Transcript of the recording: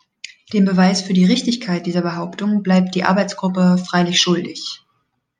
Den Beweis für die Richtigkeit dieser Behauptung bleibt die Arbeitsgruppe freilich schuldig.